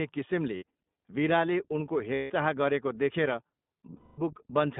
किसिमले वीराले उनको हेरचाह गरेको देखेर भावुक बन्छन्।